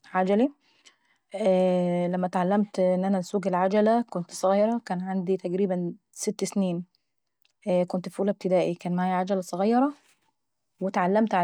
عجلي. لما اتعلمت العجلة كنت ظغيرة كنت تقريبا عندي ست سنيني وكنت ف أولى ابتدائي. كان معاية عجلة ظغيرة ، واتعلمت